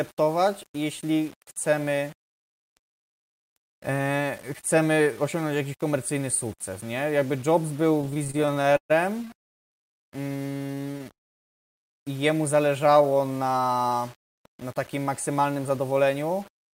zaakceptować, jeśli chcemy e, chcemy osiągnąć jakiś komercyjny sukces, nie? Jakby Jobs był wizjonerem mm, i jemu zależało na, na takim maksymalnym zadowoleniu.